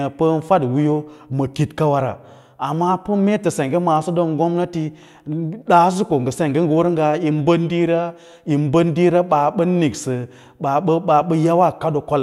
pən fadwiiyo ma kikawa ra amma pə mee tə sengge maaso ɗəm gomnati ɗaaso ko ngə sengge ngə wər ngaa yin bəd diira baa ɓən niksə ɓaa ɓə yawah kaɗoo